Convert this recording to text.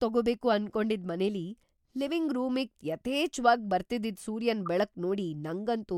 ತಗೋಬೇಕು ಅನ್ಕೊಂಡಿದ್ ಮನೆಲಿ ಲಿವಿಂಗ್ ರೂಮಿಗ್ ‌ಯಥೇಚ್ಛವಾಗ್ ಬರ್ತಿದ್ದಿದ್ ಸೂರ್ಯನ್‌ ಬೆಳಕ್ ನೋಡಿ ನಂಗಂತೂ